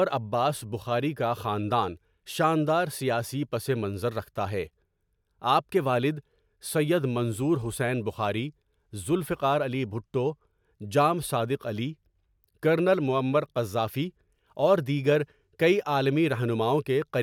عباس بخاری کا خاندان شاندار سیاسی پس منظر رکھتا ہے آپ کے والد Syed Manzoor Hussain Bukhari, Zulfiqar Ali Bhutto, Jam Sadiq Ali ,colonel Muammar Gaddafi اور دیگر کئی عالمی راہنماؤں کے